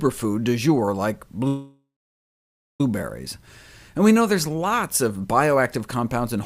superfood du jour like blueberries. And we know there's lots of bioactive compounds in